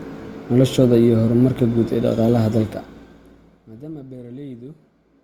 noloshooda, iyo horumarka guud ee dhaqaalaha dalka, maadaama beeralaydu